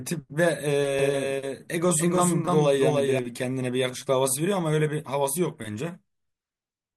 tip ve e, egosundan dolayı yani böyle bir kendine bir yakışıklı havası veriyor ama öyle bir havası yok bence.